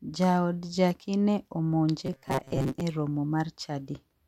Jaod jacky ne omonje ka en e romo mar chadi.